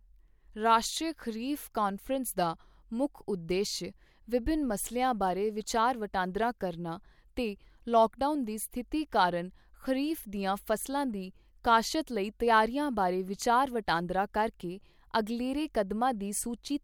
ਰਾਸ਼ਟਰੀ ਖ਼ਰੀਫ਼ ਕਾਨਫ਼ਰੰਸ ਦਾ ਮੁੱਖ ਉਦੇਸ਼ ਵਿਭਿੰਨ ਮਸਲਿਆਂ ਬਾਰੇ ਵਿਚਾਰ ਵਟਾਂਦਰਾ ਕਰਨਾ ਤੇ ਲੌਕਡਾਊਨ ਦੀ ਸਥਿਤੀ ਕਾਰਨ ਖ਼ਰੀਫ਼ ਦੀਆਂ ਫ਼ਸਲਾਂ ਦੀ ਕਾਸ਼ਤ ਲਈ ਤਿਆਰੀਆਂ ਬਾਰੇ ਵਿਚਾਰ ਵਟਾਂਦਰਾ ਕਰ ਕੇ ਅਗਲੇਰੇ ਕਦਮਾਂ ਦੀ ਸੂਚੀ